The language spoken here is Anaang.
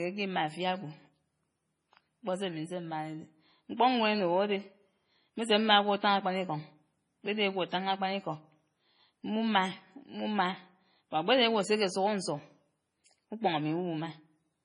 ínékéké ímá áfíá ágwó, mkpó sé ámí nsémá ádédé. Mkpó ñwén ánuhó ádé, mésémmá ágwo átáñ ákpáníkó, ákpédé ágwo átáñá ákpáníkó mmumá, mmumá, bót ákpédé ágwo áséké ásuhó ñsu, ukpóñ ámi íwuh'umá